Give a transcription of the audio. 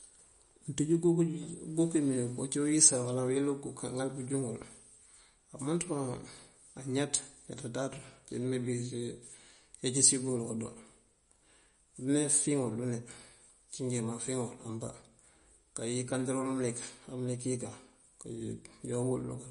Ţíj uguk uwímee ací uyësël o aweli uguk aŋal pëënjúŋul, mëënţun añaţ añaţáţun uncí mee bí këyeecës bí wul kodo. ucí njí fíŋul ambá káyëkandurul mëlik, mëlik yëkan kayog wul